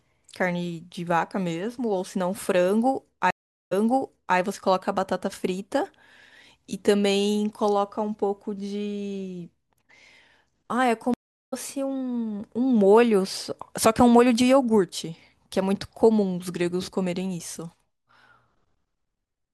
carne de vaca mesmo, ou se não frango. Aí você coloca a batata frita e também coloca um pouco de. Ah, é como fosse um, um molho, só só que é um molho de iogurte, que é muito comum os gregos comerem isso.